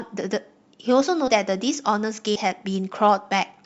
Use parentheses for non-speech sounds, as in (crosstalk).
(unintelligible) he also noted that the dishonest gains had been clawed back